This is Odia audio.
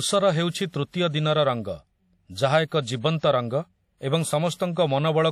ଧୂସର ହେଉଛି ତୃତୀୟ ଦିନର ରଙ୍ଗ, ଯାହା ଏକ ଜୀବନ୍ତ ରଙ୍ଗ ଏବଂ ସମସ୍ତଙ୍କ ମନୋବଳକୁ